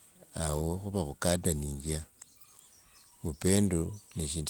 wavakhukatanyinja, upendo neshindu